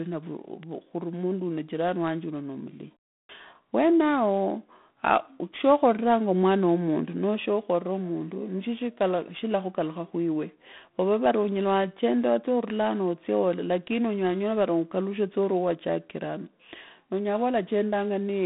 vulina khuni mundu uno jirani wanje uno noo milei. Wenaoo aala shakharinga, maona wo mundu noo shakhora mundu nishoshilakhukalukha khwiwe aah, ive vori onyela wachenda, otye woola lakini unyela wanyola vori ukalushe tsa wawachakira ano, onyela khuva olachendanga nee